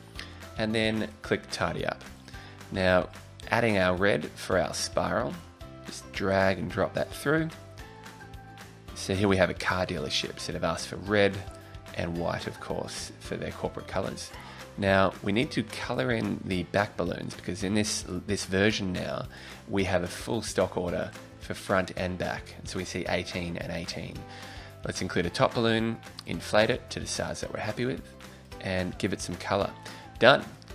and then click tidy up. Now adding our red for our spiral, just drag and drop that through. So here we have a car dealership, so they've asked for red and white, of course, for their corporate colors. Now we need to color in the back balloons because in this, this version now, we have a full stock order for front and back. And so we see 18 and 18. Let's include a top balloon, inflate it to the size that we're happy with, and give it some color. Done.